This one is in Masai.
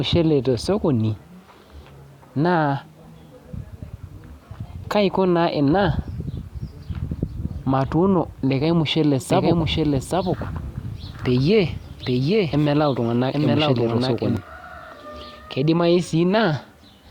ormushele tosokoni na kaiko na ina matuuno likae mushele sapuk pemelau ltunganak ormushele tosokoni kidimai si na